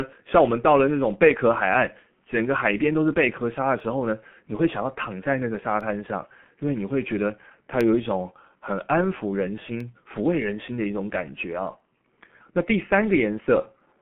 像我们到了那种贝壳海岸。整个海边都是贝壳沙的时候呢，你会想要躺在那个沙滩上，因为你会觉得它有一种很安抚人心、抚慰人心的一种感觉啊。那第三个颜色